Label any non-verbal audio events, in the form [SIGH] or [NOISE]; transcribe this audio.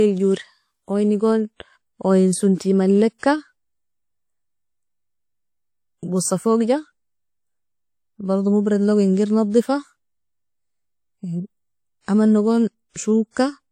oyl jor oynigon oyn sonti malika [HESITATION] gosa fogja, bardo mobridlog ingir nadifa [HESITATION] amanogon shoka